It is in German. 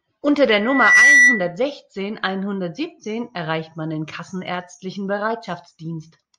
Unter der Nummer einhundertsechzehn einhundertsiebzehn erreicht man den kassenärztlichen Bereitschaftsdienst.